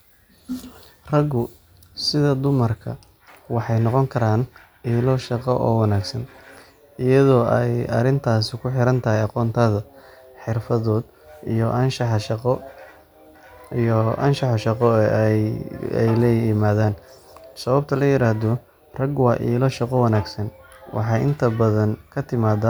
Raggu, sida dumarka, waxay noqon karaan ilo shaqo oo wanaagsan, iyadoo ay arrintaasi ku xirantahay aqoontooda, xirfadooda, iyo anshaxa shaqo ee ay la yimaadaan. Sababta loo yiraahdo "ragu waa ilo shaqo wanaagsan" waxay inta badan ka timaadaa